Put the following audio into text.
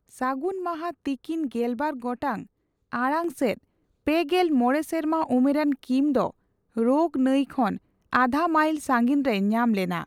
ᱥᱟᱹᱜᱩᱱ ᱢᱟᱦᱟ ᱛᱤᱠᱤᱱ ᱜᱮᱞᱵᱟᱨ ᱜᱚᱴᱟᱝ ᱟᱲᱟᱝ ᱥᱮᱫ ᱯᱮᱜᱮᱞ ᱢᱚᱲᱮ ᱥᱮᱨᱢᱟ ᱩᱢᱮᱨᱟᱱ ᱠᱤᱢ ᱫᱚ ᱨᱳᱜ ᱱᱟᱹᱭ ᱠᱷᱚᱱ ᱟᱫᱷᱟ ᱢᱟᱭᱤᱞ ᱥᱟᱹᱜᱤᱧ ᱨᱮᱭ ᱧᱟᱢ ᱞᱮᱱᱟ ᱾